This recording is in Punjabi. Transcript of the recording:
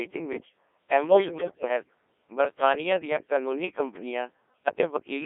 ਮੀਟਿੰਗ ਵਿੱਚ, ਐੱਮ ਓ ਯੂ ਦੇ ਤਹਿਤ ਬਰਤਾਨੀਆ ਦੀਆਂ ਕਾਨੂੰਨੀ ਕੰਪਨੀਆਂ ਅਤੇ ਵਕੀਲਾਂ